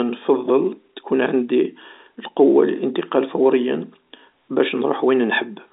نفضل تكون عندي القوة على الانتقال فوريا باش نروح وين نحب